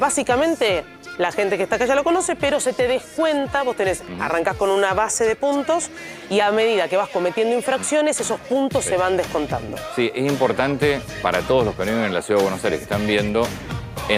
básicamente la gente que está acá ya lo conoce, pero se te des cuenta, vos tenés, arrancás con una base de puntos y a medida que vas cometiendo infracciones, esos puntos se van descontando. Sí, es importante para todos los que viven en la Ciudad de Buenos Aires que están viendo, en